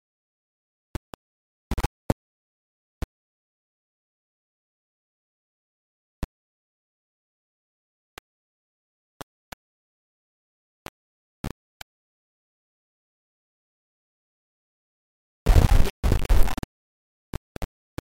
makũre na koguo irigũ rĩtarĩ rĩrakũra tiwega gũtinia kĩongoro gĩkĩ tondũ ũngĩtinia irigũ rĩtarĩ rĩrakinyanĩra rĩa gũkũra irigũ rĩu nĩrĩtigaga gũkũra na koguo rĩgakorwo rĩgĩcama ũũru mũno rĩrĩa rĩathiĩ